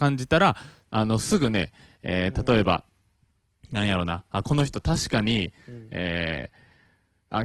じたら、あのすぐね、えー、例えば、うん、なんやろうなあこの人確かに、うん、えーあ